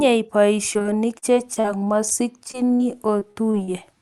tinyei boisionik chechang' masikchini otuye